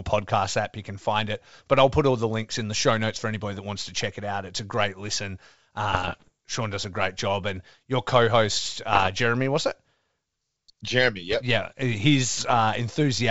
Podcast app. You can find it, but I'll put all the links in the show notes for anybody that wants to check it out. It's a great listen. Uh, Sean does a great job, and your co-host uh, Jeremy, was it? Jeremy, yep. yeah, his uh, enthusiasm